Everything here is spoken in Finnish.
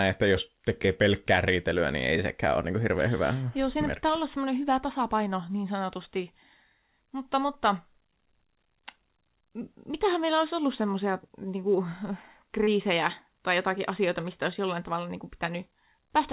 näin, että jos tekee pelkkää riitelyä, niin ei sekään ole niin kuin hirveän hyvä Joo, siinä pitää olla semmoinen hyvä tasapaino niin sanotusti. Mutta, mutta mitähän meillä olisi ollut semmoisia niin kriisejä tai jotakin asioita, mistä olisi jollain tavalla niin kuin, pitänyt päästä